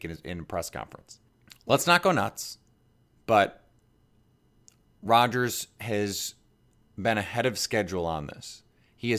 in his in press conference. Let's not go nuts, but Rodgers has been ahead of schedule on this. He has